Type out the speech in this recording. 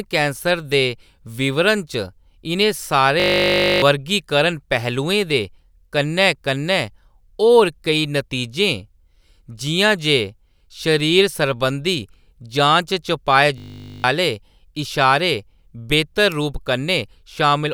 cancer दे विवरण च इʼनें सारे वर्गीकरण पहलुएं दे कन्नै-कन्नै होर केई नतीजे, जिʼयां जे शरीर सरबंधी जांच च पाए आह्‌‌‌ले इशारे बेह्तर रूप कन्नै शामल